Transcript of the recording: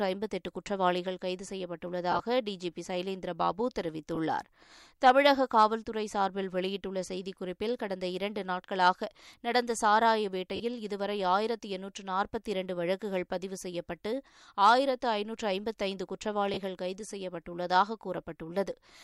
ஐம்பத்தெட்டு குற்றவாளிகள் கைது செய்யப்பட்டுள்ளதாக டிஜிபி சைலேந்திர பாபு தெரிவித்துள்ளார் தமிழக காவல்துறை சார்பில் வெளியிட்டுள்ள செய்திக்குறிப்பில் கடந்த இரண்டு நாட்களாக நடந்த சாராய வேட்டையில் இதுவரை ஆயிரத்து எண்ணூற்று நாற்பத்தி இரண்டு வழக்குகள் பதிவு செய்யப்பட்டு ஆயிரத்து ஐநூற்று ஐம்பத்தைந்து குற்றவாளிகள் கைது செய்யப்பட்டுள்ளதாக கூறப்பட்டுள்ளது